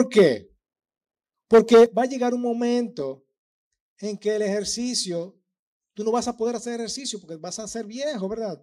qué? Porque va a llegar un momento en que el ejercicio, tú no vas a poder hacer ejercicio porque vas a ser viejo, ¿verdad?